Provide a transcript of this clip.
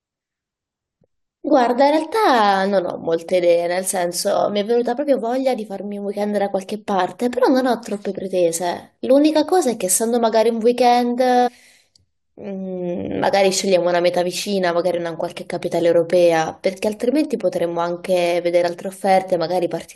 Guarda, in realtà non ho molte idee, nel senso mi è venuta proprio voglia di farmi un weekend da qualche parte, però non ho troppe pretese. L'unica cosa è che essendo magari un weekend, mm, magari scegliamo una meta vicina, magari una in qualche capitale europea, perché altrimenti potremmo anche vedere altre offerte, magari partire